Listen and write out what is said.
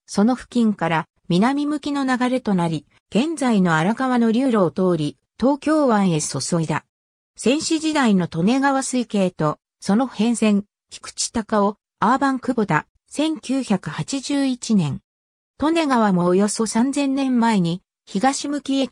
その付近から南向きの流れとなり、現在の荒川の流路を通り、東京湾へ注いだ。戦死時代の利根川水系と、その変遷、菊池隆をアーバン久保田、1981年。利根川もおよそ3000年前に東向きへ